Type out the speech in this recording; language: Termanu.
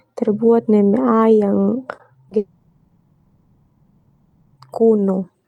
terbuat neme ai yang kuno.